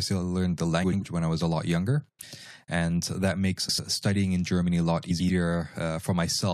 obviously learned the language when I was a lot younger, and that makes studying in Germany a lot easier uh, for myself